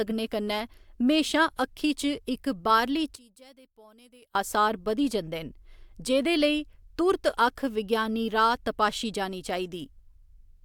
लग्गने कन्नै म्हेशां अक्खी च इक बाह्‌रली चीजै दे पौने दे असार बधी जंदे न, जेह्‌दे लेई तुर्त अक्ख विज्ञानी राऽ तपाशी जानी चाहिदी।